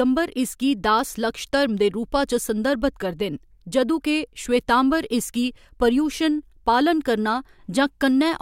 दिगंबर इसगी दास लक्ष धर्म दे रूपा च संदर्भत करदे न, जदूं के श्वेतांबर इसगी पर्युशण, पालन करना जां कन्नै